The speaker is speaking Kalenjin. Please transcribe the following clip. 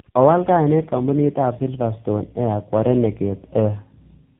Kowal kainet kampuniit ap Silverstone Air kwo Renegade air